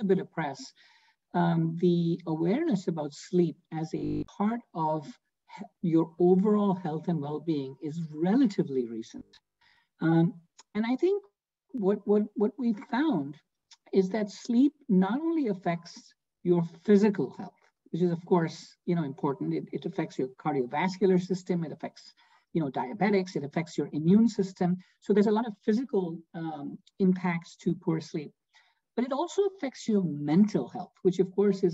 a bit of press, um, the awareness about sleep as a part of your overall health and well-being is relatively recent. Um, and I think what, what, what we found is that sleep not only affects your physical health, which is of course, you know, important. It, it affects your cardiovascular system. It affects, you know, diabetics. It affects your immune system. So there's a lot of physical um, impacts to poor sleep but it also affects your mental health, which of course is